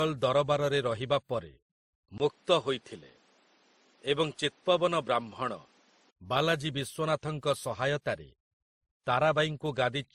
ଦରବାରରେ ରହିବା ପରେ ମୁକ୍ତ ହୋଇଥିଲେ ଏବଂ ଚିତ୍ପବନ ବ୍ରାହ୍ମଣ ବାଲାଜୀ ବିଶ୍ଵନାଥଙ୍କ ସହାୟତାରେ ତାରାବାଈଙ୍କୁ ଗାଦିଚ୍ୟୁତ